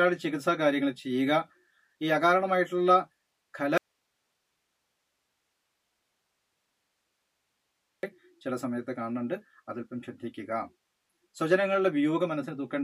തക്കാളി ചികിത്സാ കാര്യങ്ങൾ ചെയ്യുക ഈ അകാരണമായിട്ടുള്ള കലഹങ്ങളോ ചില സമയത്ത് കാണുന്നുണ്ട് അതിൽപ്പം ശ്രദ്ധിക്കുക സ്വജനങ്ങളുടെ വിയോഗ മനസ്സിന് ദുഃഖം